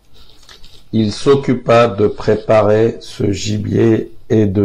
Il s’occupa de préparer ce gibier et de